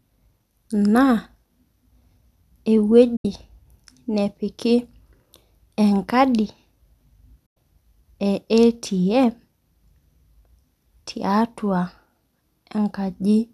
naaa ewueji nepiki enkadi e ATM, tiatua enkaji